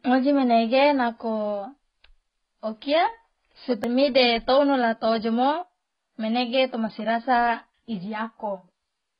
ngoji manege nako okia supermi de tounu la to ojomo menege tomasi rasa iji ako.